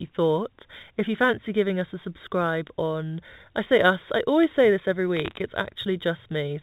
you thought. If you fancy giving us a subscribe on, I say us, I always say this every week, it's actually just me.